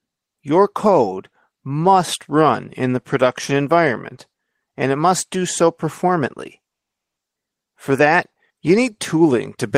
Your code must run in the production environment, and it must do so performantly. For that, you need tooling to